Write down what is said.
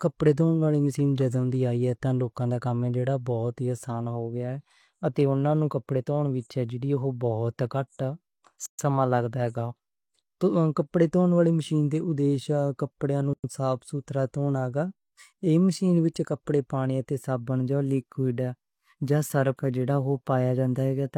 کپڑے دھوݨ والی مشین جدوں آئی ہے، تے گھریلو کم بہت ہی آسان ہو گئے ہن تے کپڑے دھوݨ وچ ہن گھٹ سماں لگدا ہے۔ کپڑے دھوݨ والی مشین دا مقصد کپڑیاں نوں صاف ستھرا دھوݨا ہوندا ہے۔ اس مشین وچ کپڑے، پانی، صابن یا لیکویڈ سرف پایا جاندا ہے۔